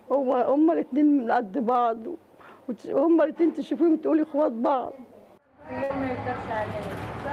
هما هما الاثنين من قد بعض وهما الاثنين تشوفيهم تقولي اخوات بعض في يوم ما يقدرش عليا